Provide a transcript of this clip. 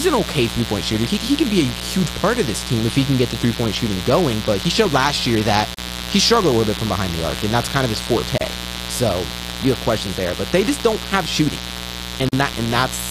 an okay three point shooter. He, he can be a huge part of this team if he can get the three point shooting going. But he showed last year that he struggled a little bit from behind the arc, and that's kind of his forte. So you have questions there, but they just don't have shooting, and that and that's